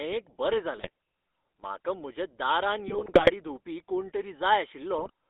एक बरें जालें! म्हाका म्हज्या दारार येवन गाडी धुंवपी कोण तरी जाय आशिल्लो,